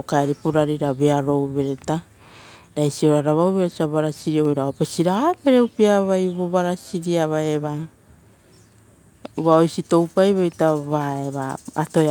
kaeri purari, ra vearo vira ora sovouvere ra opesiragape upia viava eisi toupa eva atoiapa